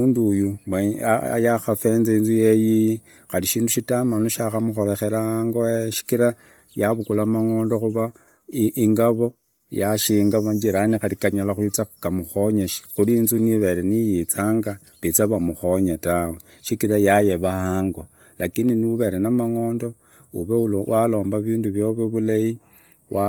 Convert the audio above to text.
mundu uyu yakatwenza inzira yeye kosi ishindu shidamana shakamkorekera hango hehe shijira yavugula amangondo kuva ingavo yakinga majirani. Kari ganyala kuiza gamukonye kuri inzu nivere niizangu waze amukonge tawe shijira yayeva hango, lakini noveye namang'ondo ove walomba evindo vyovyo vulai,